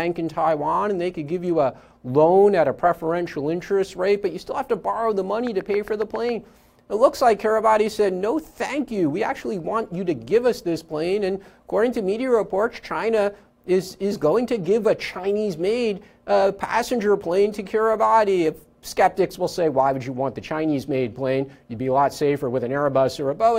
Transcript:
bank in Taiwan and they could give you a loan at a preferential interest rate, but you still have to borrow the money to pay for the plane. It looks like Kiribati said, no, thank you. We actually want you to give us this plane. And according to media reports, China is, is going to give a Chinese-made uh, passenger plane to Kiribati. If skeptics will say, why would you want the Chinese-made plane? You'd be a lot safer with an Airbus or a Boeing.